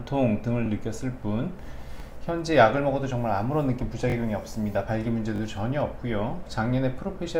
고환통 등을 느꼈을 뿐 현재 약을 먹어도 정말 아무런 느낌 부작용이 없습니다. 발기 문제도 전혀 없고요. 작년에